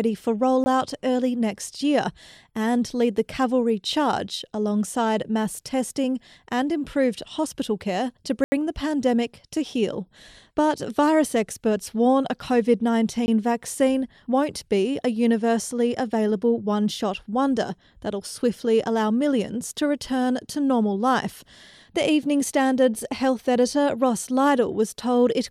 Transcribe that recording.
for rollout early next year and lead the cavalry charge alongside mass testing and improved hospital care to bring the pandemic to heel. But virus experts warn a COVID 19 vaccine won't be a universally available one shot wonder that'll swiftly allow millions to return to normal life. The evening stand Standards health editor Ross Lydall was told it